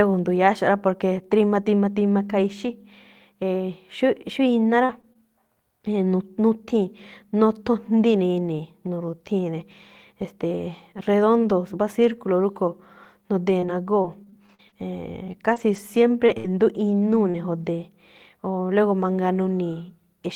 luego ndu̱ya̱áxo̱ rá, porque tima, tima, tima khaa ixí. E̱e̱, xóo iná rá, e̱e̱n nuthii̱n, nothon jndi ne̱ ini̱i̱, nu̱ru̱thii̱n ne̱. E̱ste̱e̱, redondo, mbá círculo rúꞌkho̱ nudee̱ nagóo̱. Casi siempre e̱ndo̱ó inúu ne̱ jodee̱. O luego mangaa nuni̱i̱